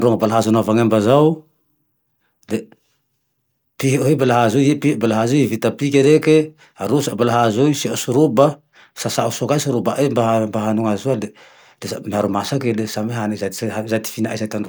fandrahoa balahazo naho vanemba zao le, tihy hoe balahazo i, i piky balahazo i, i vita piky reke arotsaky balahazo iny. Asia soroba, sasay soa ka soroba e mba hanoho aze eo le sambe moharo masaky, le samy hany. Zay ty f- zay ty fihina, zay ty